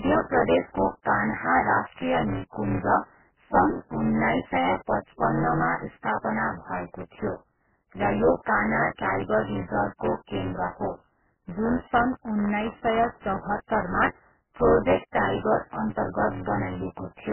प्रदेशको कान्हा राष्ट्रिय निकुञ्ज सन् उन्नाइस सय पचपन्नमा स्थापना भएको थियो र यो कान्हा टाइगर रिजर्भको केन्द्र हो, जुन सन् उन्नाइस सय चौहत्तरमा प्रोजेक्ट टाइगरअन्तर्गत बनाइएको थियो।